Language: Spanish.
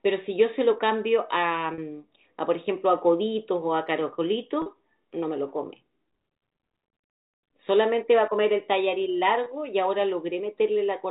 Pero si yo se lo cambio a, a, por ejemplo, a coditos o a caracolitos, no me lo come. Solamente va a comer el tallarín largo y ahora logré meterle la